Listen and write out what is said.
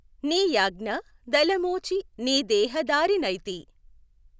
నీయాజ్ఞ దలమోచి నీదేహధారి నైతి।